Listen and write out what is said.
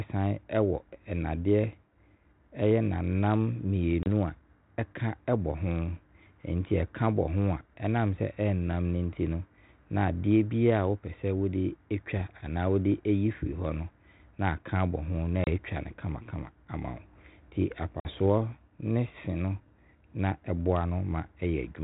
sane wɔ nnadeɛ ɛyɛ namnam mmienu a ɛka bɔho. Ɛnti ɛka bɔ ho a, ɛnam sɛ, ɛnam no nti no, na adeɛ biara wo pɛ sɛ wo de ɛtwa anaa wo de yi firi hɔ no na aka abɔ ho na atwa no kamakama ama wo. Nti apasoɔ ne se no na ɛboa no ma ɛyɛ adwuma.